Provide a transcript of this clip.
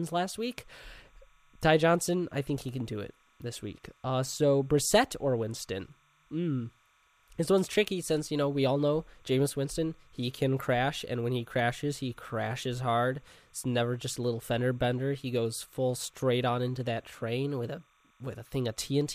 last week. Ty Johnson I think he can do it this week. Uh, so Brissett or Winston. Mm this one's tricky since, you know, we all know Jameis Winston, he can crash, and when he crashes, he crashes hard. It's never just a little fender bender. He goes full straight on into that train with a with a thing of TNT